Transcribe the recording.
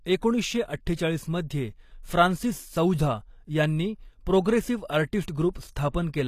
एकोणीसशे अठ्ठेचाळीस मध्ये फ्रांसीस सौझा यांनी प्रोग्रेसिव्ह आर्टिस्ट ग्रुप स्थापन केला.